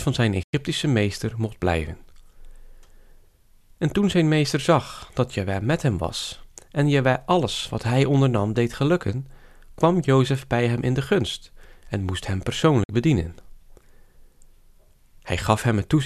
van zijn Egyptische meester mocht blijven. En toen zijn meester zag dat Jewe met hem was, en Jewe alles wat hij ondernam deed gelukken, kwam Jozef bij hem in de gunst en moest hem persoonlijk bedienen. Hij gaf hem het